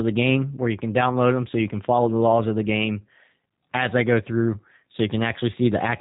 the game where you can download them so you can follow the laws of the game as I go through so you can actually see the actual